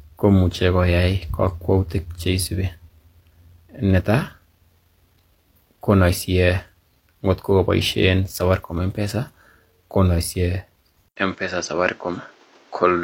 komuche koyai kokwoutik che isubi; Netai konuisie ngotko koboiisien Safaricom M-Pesa konoisie M-Pesa Safaricom kole